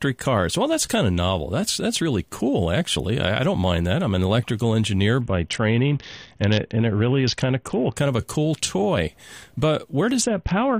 cars. Well, that's kind of novel. That's that's really cool, actually. I, I don't mind that. I'm an electrical engineer by training, and it and it really is kind of cool, kind of a cool toy. But where does that power